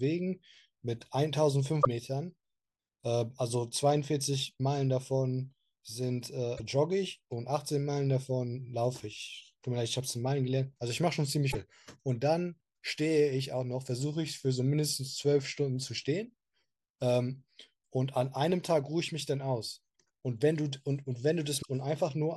bewegen mit 1500 Höhenmetern äh, also 42 Meilen davon sind äh, joggig und 18 Meilen davon laufe ich. Tut mir leid, ich habe es in Meilen gelernt. Also ich mache schon ziemlich viel. Und dann stehe ich auch noch, versuche ich für so mindestens zwölf Stunden zu stehen. Ähm, und an einem Tag ruhe ich mich dann aus. Und wenn du, und, und wenn du das und einfach nur